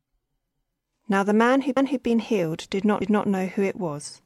Now the man who'd been healed did not know who it was,